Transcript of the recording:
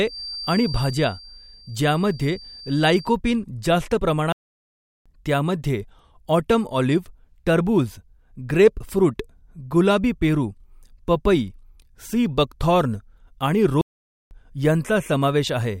आणि भाज्या ज्यामध्ये लाइकोपीन जास्त प्रमाणात त्यामध्ये ऑटम ऑलिव्ह टरबूज ग्रेपफृट गुलाबी पेरू पपई सी बकथॉर्न आणि यांचा समावेश आहे.